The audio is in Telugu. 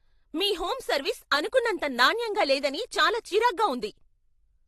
మీ హోమ్ సర్వీస్ అనుకున్నంత నాణ్యంగా లేదని చాలా చిరాగ్గా ఉంది.